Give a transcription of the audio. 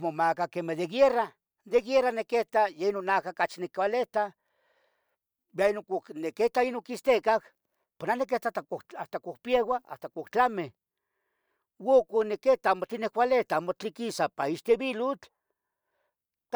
pohmomacah quemeh di guierra de guierra niqueta yen nonon naja ocachi nicualita beno niquita quen oquixtecac pero nili hasta quen popieua hasta pohtlami goco niquita amo tlin niccualeta amo tlen quisa ipa ixtivilotl